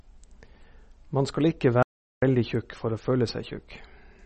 Man skal ikke veldig tjukk for å føle seg tjukk.